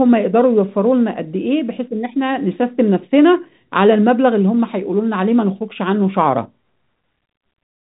هم يقدروا يوفروا لنا قد ايه بحيث ان احنا نسيستم نفسنا على المبلغ اللي هم هيقولوا لنا عليه ما نخرجش عنه شعره